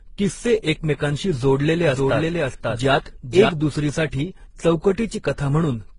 किस्से एकमेकांशी जोडलेले असतात, ज्यात एक दुसरीसाठी चौकटीची कथा म्हणून